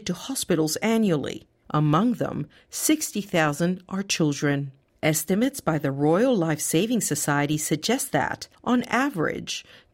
to hospitals annually. Among them, 60,000 are children. Estimates by the Royal Life Saving Society suggest that, on average,